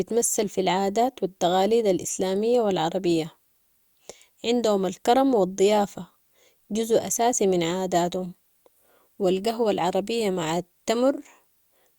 بتتمثل في العادات و التقاليد الإسلامية و العربية، عندهم الكرم و الضيافة جزو اساسي من عاداتهم و القهوة العربية مع التمر